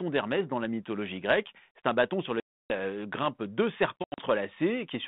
d'Hermès dans la mythologie grecque. C'est un bâton sur euh, grimpent deux serpents entrelacés, qui est